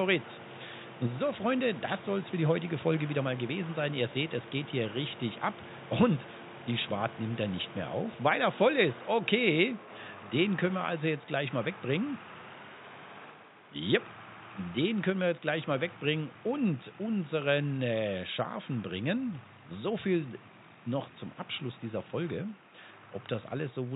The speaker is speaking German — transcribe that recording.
So, Freunde, das soll es für die heutige Folge wieder mal gewesen sein. Ihr seht, es geht hier richtig ab. Und die Schwart nimmt er nicht mehr auf, weil er voll ist. Okay, den können wir also jetzt gleich mal wegbringen. Jep, den können wir jetzt gleich mal wegbringen und unseren äh, Schafen bringen. So viel noch zum Abschluss dieser Folge. Ob das alles so